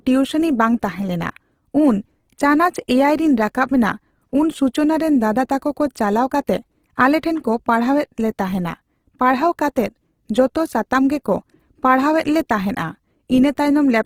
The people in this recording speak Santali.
ᱴᱤᱣᱥᱩᱱᱤ ᱵᱟᱝ ᱛᱟᱦᱮᱸᱞᱮᱱᱟ ᱩᱱ ᱪᱟᱱᱟᱪ ᱮᱭᱟᱭ ᱨᱮᱧ ᱨᱟᱠᱟᱵ ᱱᱟ ᱩᱱ ᱥᱩᱪᱚᱱᱟ ᱨᱮᱱ ᱫᱟᱫᱟ ᱛᱟᱠᱚᱠᱚ ᱪᱟᱞᱟᱣ ᱠᱟᱛᱮᱜ ᱟᱞᱮᱴᱷᱮᱱ ᱠᱩ ᱯᱟᱲᱦᱟᱣᱮᱫ ᱞᱮᱛᱟᱦᱮᱸᱱᱟ ᱯᱟᱲᱦᱟᱣ ᱠᱟᱛᱮᱫ ᱡᱚᱛᱚ ᱥᱟᱛᱟᱢ ᱜᱮᱠᱩ ᱯᱟᱲᱦᱟᱣᱮᱫᱞᱮ ᱛᱟᱦᱮᱸᱫ ᱟ ᱤᱱᱟᱹᱛᱟᱭᱚᱢ